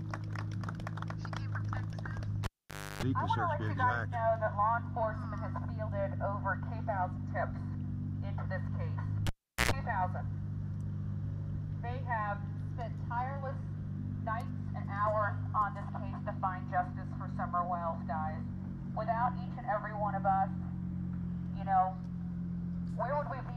came from Texas? EquuSearch to exact. I want to let you guys know that law enforcement has fielded over 2,000 tips into this case. 2,000. They have spent tireless nights and hours on this case to find justice for Summer Wells, guys. Without each and every one of us, you know, where would we be